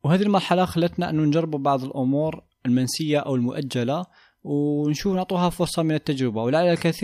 وهذه المرحلة خلتنا أن نجرب بعض الأمور المنسية أو المؤجلة ونشوف نعطوها فرصة من التجربة ولعل الكثير